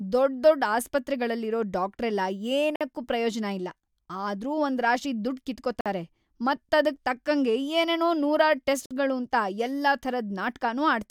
ದೊಡ್ದೊಡ್ ಆಸ್ಪತ್ರೆಗಳಲ್ಲಿರೋ ಡಾಕ್ಟ್ರೆಲ್ಲ ಏನಕ್ಕೂ ಪ್ರಯೋಜ್ನ ಇಲ್ಲ, ಆದ್ರೂ ಒಂದ್ರಾಶಿ ದುಡ್ಡ್‌ ಕಿತ್ಕೋತಾರೆ ಮತ್ತೆ ಅದ್ಕ್‌ ತಕ್ಕಂಗೆ ಏನೇನೋ ನೂರಾರ್‌ ಟೆಸ್ಟ್‌ಗಳೂಂತ ಎಲ್ಲ ಥರದ್ ನಾಟ್ಕನೂ ಆಡ್ತಾರೆ.